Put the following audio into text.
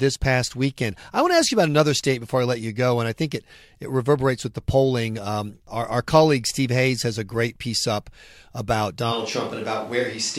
this past weekend. I want to ask you about another state before I let you go, and I think it, it reverberates with the polling. Um, our, our colleague Steve Hayes has a great piece up about Donald Trump and about where he